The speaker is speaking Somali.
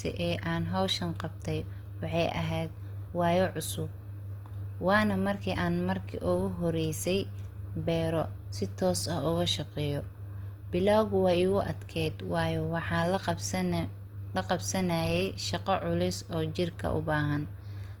ee aan howshan qabte, waxeey eheed waayo cusub, waana marki aan marki oogu horeyse beero si toos ah ooga shaqeeyo, bilaawgi waay igu adkeed waayo waxaan laqabsanaaye shaqo culus oo jirka ubahan,